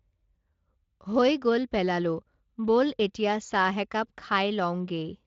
হৈ গল পেলালোঁ বল এতিয়া চাহ একাপ খায় লওঁঙগেই